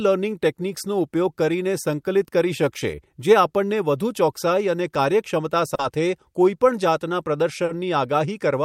learning ટેકનિક્સનો ઉપયોગ કરીને સંકલિત કરી શકશે જે આપણને વધુ ચોક્કસાઈ અને કાર્યક્ષમતા સાથે કોઈ પણ જાતના પ્રદર્શનની આગાહી કરવા